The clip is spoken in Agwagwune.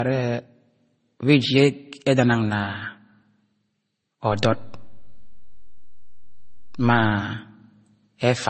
arẹ beji yẹ eda nang na ọdọd, ma effa